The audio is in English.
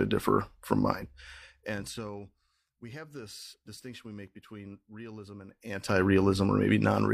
to differ from mine. And so we have this distinction we make between realism and anti realism, or maybe non